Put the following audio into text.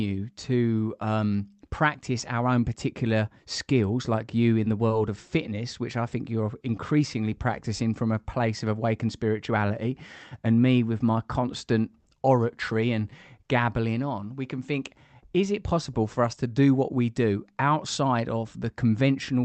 to um, practice our own particular skills, like you in the world of fitness, which I think you're increasingly practicing from a place of awakened spirituality, and me with my constant oratory and gabbling on, we can think. Is it possible for us to do what we do outside of the conventional